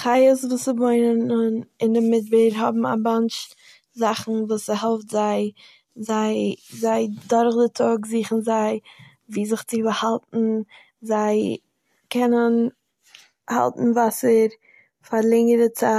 חיות וואס ס'וואוינען אין דער מדבר האבן א באנטש זאכן וואס ס'העלפט זיי, זיי זיי דורכך די טאג זוכן זיי וואו זיך צו באהאלטן זיי קענען האלטן וואסער פאר לענגערע